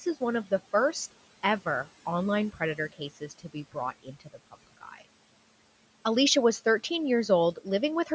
is one of the first ever online predator cases to be brought into the public eye. Alicia was 13 years old, living with her